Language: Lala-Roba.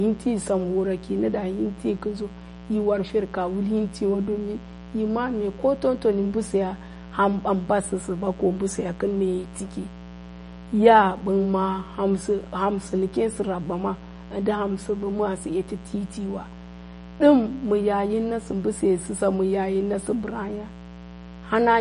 intii sem hora, kəi nəd a intii kənso, yi war fer kaa wil intiiwa yi ma'án ko a tomtomni, ham ban badsə sə mbə seyaaɓa, ko maɓseyaa kən me yi aku. Ya'a mbən ma'a, hamsə hamsə nə kéésə rabba mandə ham mbən ma'ásə ete titiwa ɗəm ma ya yi nasə mbəseyaa səsaba, ma ya yin nasə mbərááyá, hana